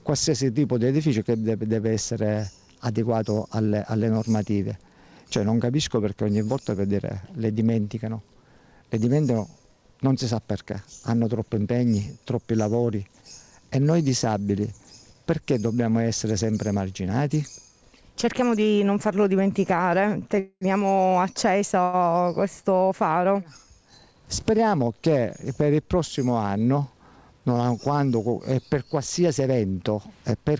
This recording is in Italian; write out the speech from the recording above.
qualsiasi tipo di edificio che deve essere adeguato alle, alle normative. Cioè non capisco perché ogni volta per dire, le dimenticano, le dimenticano non si sa perché, hanno troppi impegni, troppi lavori e noi disabili perché dobbiamo essere sempre marginati? Cerchiamo di non farlo dimenticare, teniamo acceso questo faro. Speriamo che per il prossimo anno, quando, e per qualsiasi evento, e per